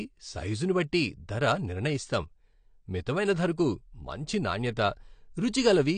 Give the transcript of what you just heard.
సైజుని బట్టి ధర నిర్ణయిస్తాం. మితమైన ధరకు మంచి నాణ్యత, రుచిగలవి